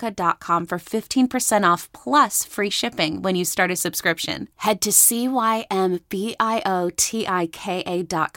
for 15% off plus free shipping when you start a subscription. Head to cymbiotika.com